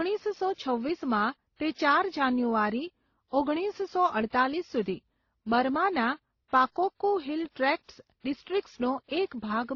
ઓગણીસસો છવ્વીસમાં, તે ચાર જાન્યુઆરી ઓગણીસો અડતાલીસ સુધી બર્માના પાકોક્કુ હિલ ટ્રેક્ટ્સ ડિસ્ટ્રિક્ટ્સનો એક ભાગ